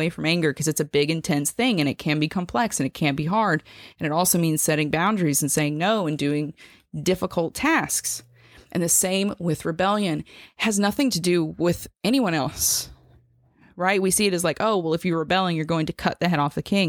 from anger because it's a big, intense thing and it can be complex and it can be hard. And it also means setting boundaries and saying no and doing difficult tasks. And the same with rebellion it has nothing to do with anyone else, right? We see it as like, oh, well, if you're rebelling, you're going to cut the head off the king.